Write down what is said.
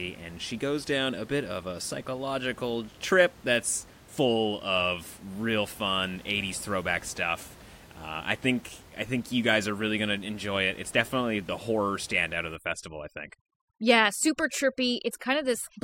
and she goes down a bit of a psychological trip that's full of real fun 80s throwback stuff. Uh, I think I think you guys are really going to enjoy it. It's definitely the horror standout of the festival, I think. Yeah, super trippy. It's kind of this